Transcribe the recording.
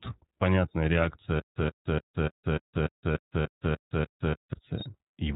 понятная реакция реакция, его